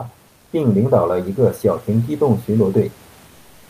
并领导了一个小型机动巡逻队。